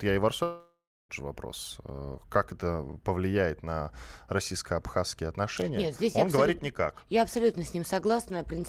я и Варсобину же вопрос, э, как это повлияет на российско-абхазские отношения? Нет, здесь Он говорит никак. Я абсолютно с ним согласна,